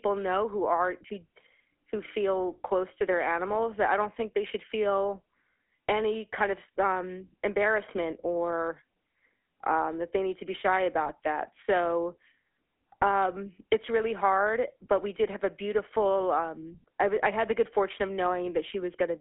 people know who are who who feel close to their animals that I don't think they should feel any kind of um embarrassment or um that they need to be shy about that. So um, it's really hard, but we did have a beautiful. Um, I, w- I had the good fortune of knowing that she was going to